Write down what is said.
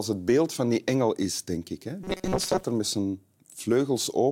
het beeld van die engel is, denk ik. Hè? Die engel staat er met zijn vleugels